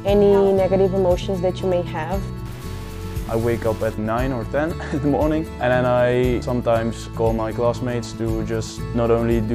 any negative emotions that you may have. I wake up at 9 or 10 in the morning and then I sometimes call my classmates to just not only do